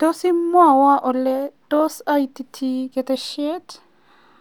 tos imwaiwo ole tos aitite keteshet